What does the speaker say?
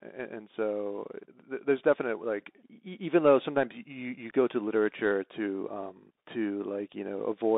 and, and, so th- there's definite like e- even though sometimes you, you go to literature to um, to like you know avoid